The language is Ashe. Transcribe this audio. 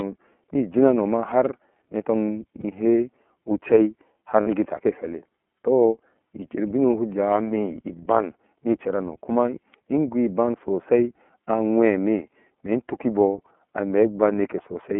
ni ijina ma har ntong in hei ucei hae nigitake ɛphete tɔ ubin ɛye su jawi ime iban ni cer hano kuma in gui iban sosai awee me ime